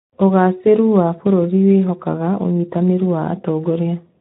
ũgacĩĩru wa bũrũri wĩhikaga ũnyitanĩri wa atongoria.